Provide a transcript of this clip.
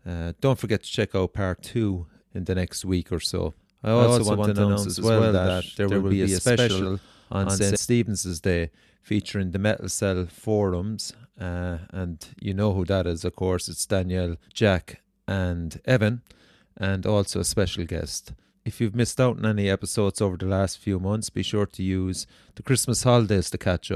Uh, don't forget to check out part two in the next week or so. I also want to announce as well that there will be a special on St. Stephen's Day featuring the Metal Cell Forums. Uh, and you know who that is, of course. It's Danielle, Jack, and Evan, and also a special guest. If you've missed out on any episodes over the last few months, be sure to use the Christmas holidays to catch